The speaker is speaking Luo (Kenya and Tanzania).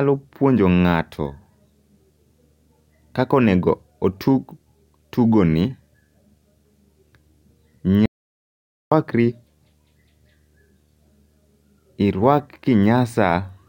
puonjo ng'ato kakonego otug tugo ni, irwakri irwak kinyasa